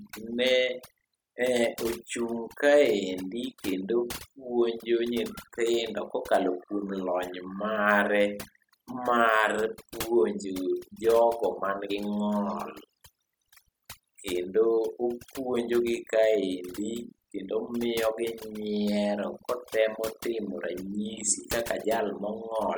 ochung' kaendi kendo puonjo nyithindo kokalo kuom lony mare, mar puonjo jogo mangi ng'ol. Kendo opuonjo gi kaendi, kendo omiyogi nyiero kotemo timo ranyisi kaka jal mong'ol